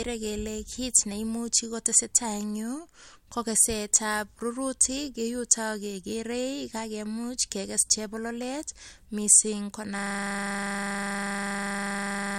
kele kit neimuchi kotesetai eng yu ko kesetab rurutuk, ye yutok kekere kakemuch kekes chebololet mising konaat